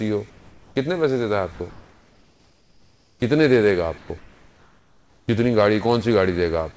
CEO e कितने पैसे देता है आपको कितने दे देगा आपको कितनी गाड़ी कौन सी गाड़ी देगा